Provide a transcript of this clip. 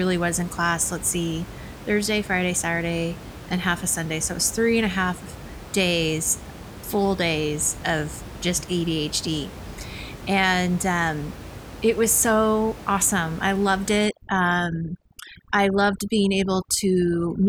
really was in class. Let's see, Thursday, Friday, Saturday, and half a Sunday. So it was three and a half days, full days of just ADHD, and um, it was so awesome. I loved it. Um, I loved being able to